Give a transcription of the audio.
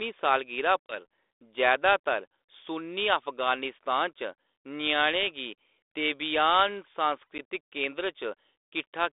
सालगिरह पर जैदातर सुन्नी अफ़गानिस्तान च ञ्याणें गी तेबियान सांस्कृतिक केंद्र च किट्ठा